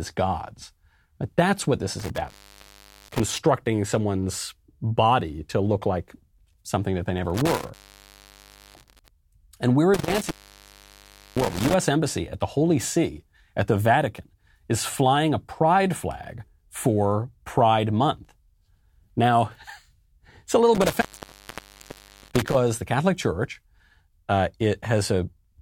as gods. But that's what this is constructing someone's body to look like something that they never And we're U.S. Embassy at the Holy See, at the Vatican, is flying a pride flag for Pride Month. Now, it's a little because the Catholic Church uh, it has a